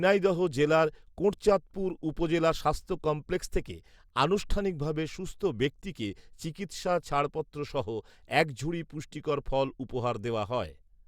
ঝিনাইদহ জেলার কোটচাঁদপুর উপজেলা স্বাস্থ্য কমপ্লেক্স থেকে আনুষ্ঠানিকভাবে সুস্থ ব্যক্তিকে চিকিৎসা ছাড়পত্র সহ এক ঝুড়ি পুষ্টিকর ফল উপহার দেওয়া হয়